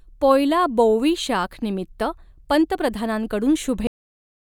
पोयला बौइशाख निमित्त पंतप्रधानांकडून शुभेच्छा